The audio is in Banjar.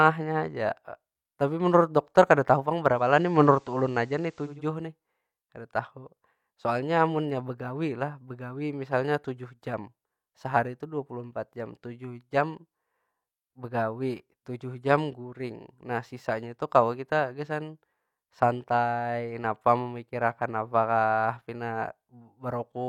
tangahnya aja. Tapi menurut dokter kada tahu pang berapa lah, nih menurut ulun aja nih tujuh nih, kada tahu. Soalnya amunnya begawi lah, begawi misalnya tujuh jam. Sehari tuh dua puluh empat jam, tujuh jam begawi, tujuh jam guring. Nah sisanya tuh kawa kita gasan santai, napa memikirakan apa kah pina merokok